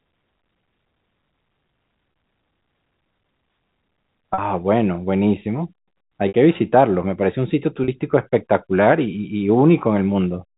Ah, bueno, buenísimo. Hay que visitarlo. Me parece un sitio turístico espectacular y, y único en el mundo.